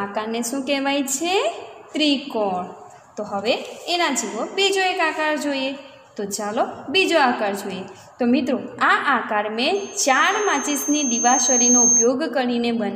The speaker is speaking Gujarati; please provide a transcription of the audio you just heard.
આકારને શું કહેવાય છે ત્રિકોણ તો હવે એના જેવો બીજો એક આકાર જોઈએ તો ચાલો બીજો આકાર જોઈએ તો મિત્રો આ આકાર મેં ચાર માચિસની દિવાસળીનો ઉપયોગ કરીને